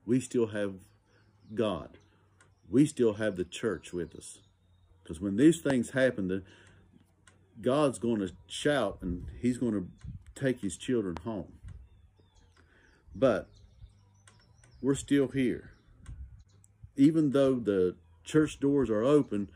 we still have God. We still have the church with us. Because when these things happen, the, God's going to shout and he's going to take his children home. But we're still here. Even though the church doors are open,